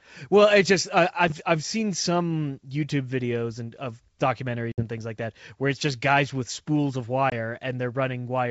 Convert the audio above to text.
Well, it's just uh, I've I've seen some YouTube videos and of documentaries and things like that where it's just guys with spools of wire and they're running wires